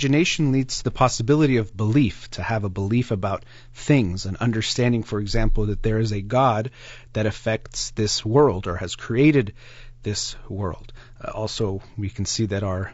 imagination leads to the possibility of belief, to have a belief about things, an understanding, for example, that there is a God that affects this world or has created this world. Uh, also, we can see that our